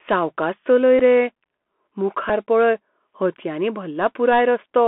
सावकास चलय रे. मुखार पळय हतयांनी भल्ला पुराय रस्तो.